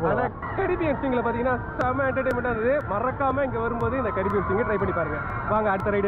ஆனால் Caribbean single பார்த்தீங்கன்னா செம்ம என்டர்டைன்மெண்ட்டாக இருந்தது மறக்காமல் இங்கே வரும்போது இந்த கரிபியன் சிங்கை ட்ரை பண்ணி பாருங்கள் வாங்க அடுத்த ரைடு